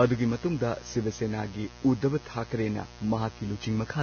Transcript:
ꯃꯗꯨꯒꯤ ꯃꯇꯨꯡꯗ ꯁꯤꯕ ꯁꯦꯅꯥꯒꯤ ꯎꯗ꯭ꯙꯕ ꯊꯥꯀꯔꯦꯅ ꯃꯍꯥꯛꯀꯤ ꯂꯨꯆꯤꯡ ꯃꯈꯥꯗ